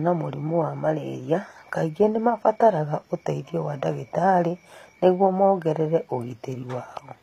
na mũrimũ wa malaria kaingĩ nĩ mabataraga ũteithio wa ndagĩtarĩ nĩguo mongerere ugitĩri wao.